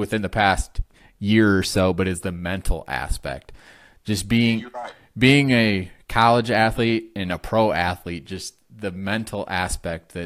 within the past year or so, but is the mental aspect. Just being right. being a college athlete and a pro athlete, just the mental aspect that